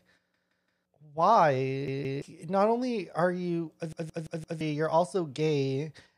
why? Like, not only are you a visible minority, you're also gay.